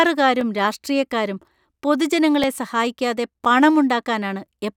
കരാറുകാരും രാഷ്ട്രീയക്കാരും പൊതുജനങ്ങളെ സഹായിക്കാതെ പണമുണ്ടാക്കാനാണ്